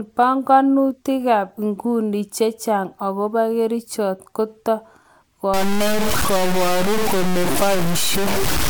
png'omutinikab nguni chechang' agobo kerichot kotikonet koboru kole boisie.